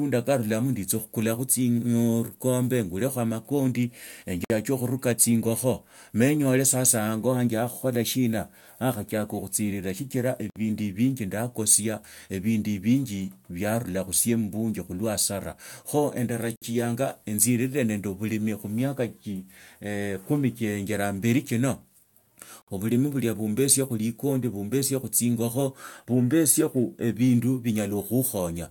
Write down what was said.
karulamo nditsakhu tsingubo, vikombe ngulekho amakondi enjiake khuruka tsingakho me nyole sasa ango wanje bakhakhola shina akhatsiaka okhuchirira, sikira ebindu ebinji ndaakusua ebindu ebinji biarula khusia mubonji khulwa hasara kho endarajianya enzirire nende bulimi khumiaka kumi chienjalaa mbili chino ubulimi bulia buubanzekho likondi buu mbesiekho tsingokho, buumbasiakho ebindu binyala khuukhonya,